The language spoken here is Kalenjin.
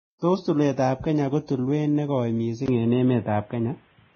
Tos' tulwetap kenya ko tulewet ne goi misiing' eng' emetap kenya